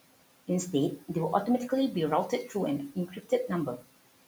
instead they will automatically be routed through an encrypted number